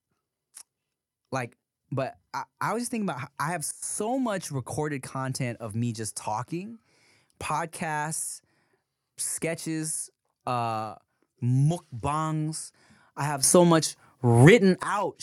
like, but I, I was just thinking about I have so much recorded content of me just talking, podcasts, sketches, uh, mukbangs. I have so much written out